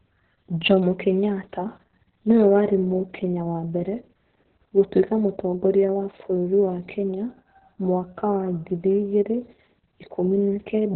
Jomo Kenyatta nĩwe warĩ Mũkenya wa mbere gũtuĩka mũtongoria wa bũrũri wa Kenya mwaka wa ngiri ikũmi na kenda